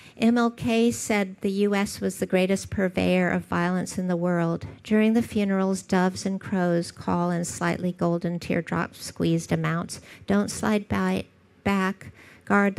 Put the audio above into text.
MLK said the U.S. was the greatest purveyor of violence in the world. During the funerals, doves and crows call in slightly golden teardrop squeezed amounts. Don't slide by, back, guard the